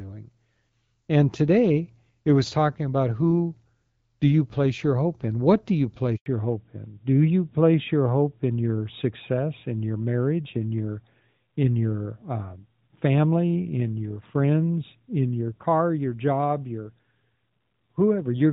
doing. And today, it was talking about who do you place your hope in? What do you place your hope in? Do you place your hope in your success, in your marriage, in your in your uh, family, in your friends, in your car, your job, your whoever, your